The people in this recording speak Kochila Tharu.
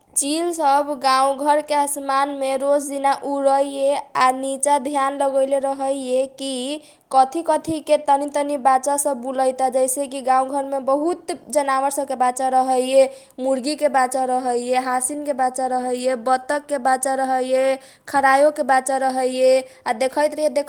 चिलसब गाउँ घरके असमानमे रोज दिना उडैसै आ निचा ध्यान लगैले रहैसै कि कथि कथिके तनी तनी बच्चा सब बुलैता जैसेकी गाउँ घरमे बहुत जनावर सबके बच्चा रहैए मुरगी बच्चा रहैए, हासिनके बच्चा रहैए, बतकके बच्चा रहैए, खरायोके बच्चा रहैए, आ देखैत रहैए